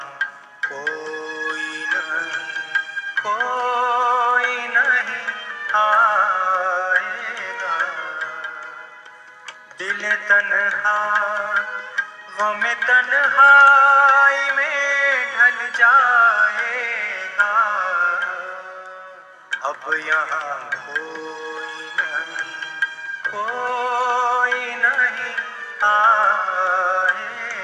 कोई नहीं कोई नहीं आएगा दिल तन्हा गम में ढल जाएगा